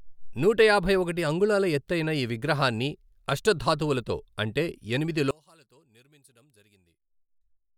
నూట యాభై ఒకటి అంగుళాల ఎత్తయిన ఈ విగ్రహాన్ని అష్టధాతువులతో, అంటే ఎనిమిది లోహాలతో, నిర్మించడం జరిగింది.